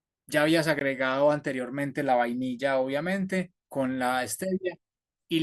Ya habías agregado anteriormente la vainilla, obviamente, con la stevia y